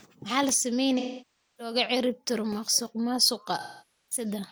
Maxaa la sameeyni looga ciribtiro musuqmaasuqa kaniisadda?